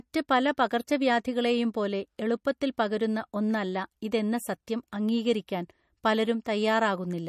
മറ്റ് പല പകർച്ചവ്യാധികളെയും പോലെ എളുപ്പത്തിൽ പകരുന്ന ഒന്നല്ല ഇതെന്ന സത്യം അംഗീകരിക്കാൻ പലരും തയ്യാറാകുന്നില്ല